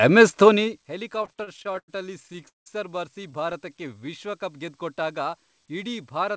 MS. Dhoni helicopter ಷಾಟಲ್ಲಿ sixer ಬಾರ್ಸಿ ಭಾರತಕ್ಕೆ ವಿಶ್ವಕಪ್ ಗೆದ್ಕೊಟ್ಟಾಗ ಇಡೀ